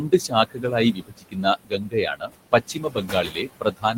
രണ്ട് ശാഖകളായി വിഭജിക്കുന്ന ഗംഗയാണ് പശ്ചിമ ബംഗാളിലെ പ്രധാന നദി.